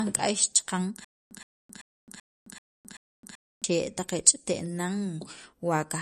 k'ax chaqan chee' taq e ch'ite'n nan, wa